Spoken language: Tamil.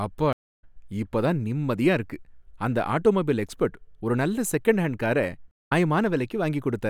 அப்பாடா! இப்பதான் நிம்மதியா இருக்கு. அந்த ஆட்டோமொபைல் எக்ஸ்பர்ட் ஒரு நல்ல செகண்ட் ஹேண்ட் காரை நியாயமான விலைக்கு வாங்கி கொடுத்தாரு.